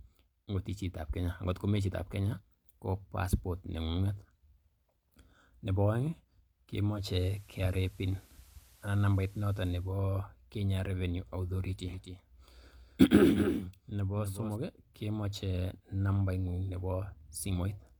angot ii chitab Kenya, angot ko mebo Kenya ko passport neng'ung'et, nebo oeng, kemoche KRA PIN anan ko nambait noton nebo Kenya Rvenue Authority nebo somok, kemoche nambaing'ung nebo simoit,